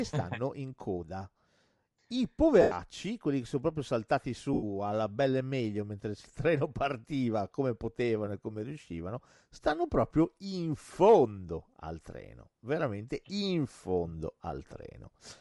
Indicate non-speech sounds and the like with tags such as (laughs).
stanno (laughs) in coda i poveracci, quelli che sono proprio saltati su alla bella e meglio mentre il treno partiva come potevano e come riuscivano, stanno proprio in fondo al treno, veramente in fondo al treno.